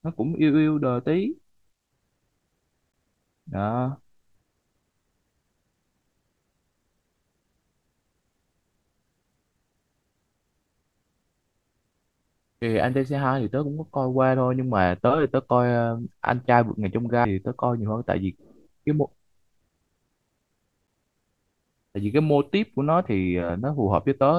nó cũng yêu yêu đời tí đó thì anh trai C2 thì tớ cũng có coi qua thôi nhưng mà tớ thì tớ coi ờ, anh trai vượt ngàn chông gai thì tớ coi nhiều hơn tại vì cái mô, tại vì cái mô típ của nó thì ờ, nó phù hợp với tớ